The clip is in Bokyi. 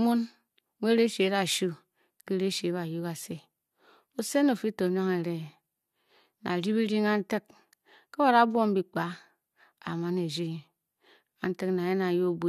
imun a ressy eba shu or a aressy eba you kasi osen ofifor owank elea tar de be dong kan tep nah yen naye obi